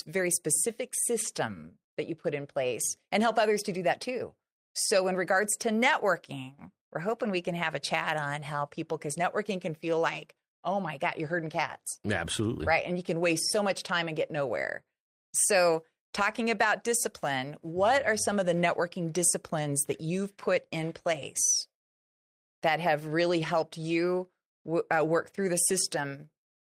very specific system that you put in place and help others to do that too. So in regards to networking, we're hoping we can have a chat on how people because networking can feel like, oh my God, you're herding cats. Absolutely. Right. And you can waste so much time and get nowhere. So talking about discipline, what are some of the networking disciplines that you've put in place that have really helped you w- uh, work through the system